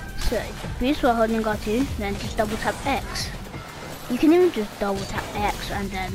So if you sword holding R2, then just double tap X. You can even just double tap X and then